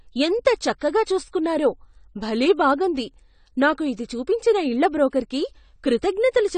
ఎంత చక్కగా చూస్కున్నారో, భలే బాగుంది! నాకు ఇది చూపించిన ఇళ్ళ బ్రోకర్కి కృతజ్ఞతలు